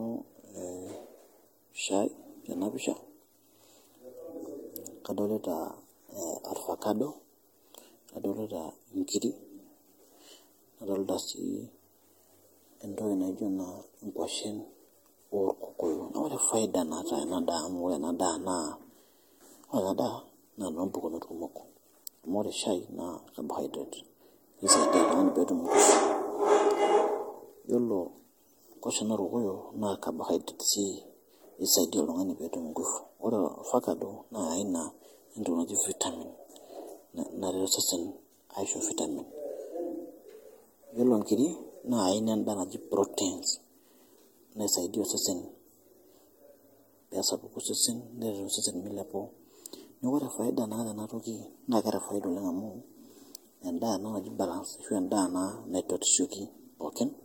shai tena pisha, kadolita ovacado, kadolita inkiri, nadolita sii entoki natiu anaa ngoshen olkokoyo, ore lfaida oota ana daa amu ore ana daa naa nompukunot kumok, amu ore shai naa carbohydrate neisaidia ltungani peetum enguvu, iyolo ngoshen olkokoyo naa carbohydrate sii neisaidia oltungani peetum ngufu, ore ovacadp na aina entoki naji vitamin neret sesen aisho vitamin, ore inkiri naa aina endaa naji proteins neisadia osesen peesapuku osesen nelo sesen meiliapu, naaku kore faida naata ana toki naa keata faida oleng amu endaa ana naji balance ashu endaa ana naipatushoki pookin